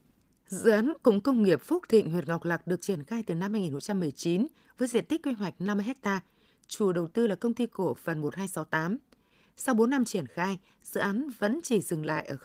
Dự án Cụm Công nghiệp Phúc Thịnh, huyện Ngọc Lặc được triển khai từ năm 2019 với diện tích quy hoạch 50 ha. Chủ đầu tư là công ty cổ phần 1268. Sau 4 năm triển khai, dự án vẫn chỉ dừng lại ở khâu